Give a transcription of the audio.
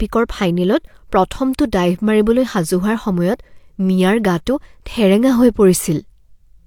ফাইনেলত প্ৰথমটো ডাইভ মাৰিবলৈ সাজু হোৱাৰ সময়ত মিয়াৰ গাটো ঠেৰেঙা হৈ পৰিছিল